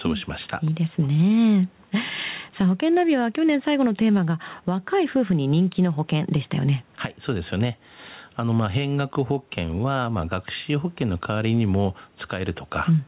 過ごしました。うん、いいですね。さあ、保険ナビは去年最後のテーマが若い夫婦に人気の保険でしたよね。はい、そうですよね。あの、まあ、変額保険は、まあ、学資保険の代わりにも使えるとか、うん、